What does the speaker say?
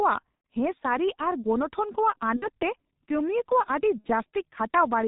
ᱠᱚᱣᱟᱜ ᱦᱮᱸᱥᱟᱹᱨᱤ ᱟᱨ ᱜᱚᱱᱚᱴᱷᱚᱱ ᱠᱚᱣᱟᱜ ᱟᱱᱟᱴ ᱛᱮ ᱠᱟᱹᱢᱤᱭᱟᱹ ᱠᱚᱣᱟᱜ ᱟᱹᱰᱤ ᱡᱟᱹᱥᱛᱤ ᱠᱷᱟᱴᱟᱣ